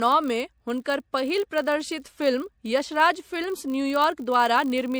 नओ मे हुनकर पहिल प्रदर्शित फिल्म यशराज फिल्म्स न्यूयॉर्क द्वारा निर्मित